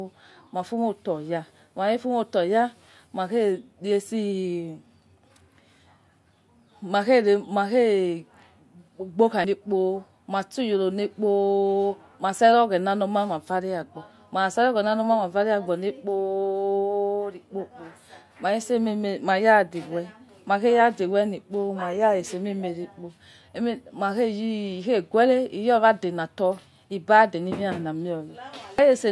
ifue oto ya, ikhaghe fue oto ya le maghe maghe bo, okhaime masui iyọoo lekpo. Masue oghena ho mono vare agbo maha sue oghena no mama vare agbo lekpo likpo kpo maghe ra degwe mahaghe degwe lekpo maya itse may rere kpo maghe yi, ikhaguene iyo wan delato ibade mie la mio oya ikhaghe isele